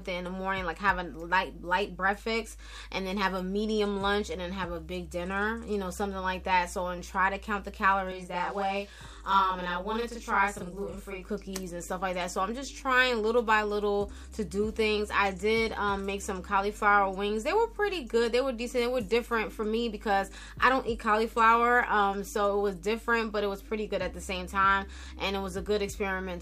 it in the morning, like have a light light breakfast and then have a medium lunch and then have a big dinner, you know, something like that. So and try to count the calories that way. Um, and I wanted to try some gluten free cookies and stuff like that. So I'm just trying little by little to do things. I did um, make some cauliflower wings. They were pretty good. They were DC. It was different for me because I don't eat cauliflower, um, so it was different, but it was pretty good at the same time, and it was a good experiment